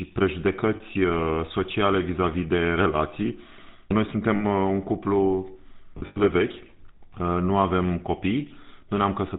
prejudecăți uh, sociale vis-a-vis de relații. Noi suntem un cuplu destul de vechi, nu avem copii, nu ne-am